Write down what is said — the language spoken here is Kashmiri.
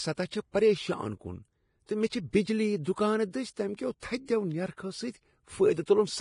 سطح چھ پریشان کن، تہٕ مےٚ چھ بجلی دکانہٕ دٔسۍ تمہ کٮ۪و تھدیو نیرخو سۭتۍ فٲیدٕ تُلُن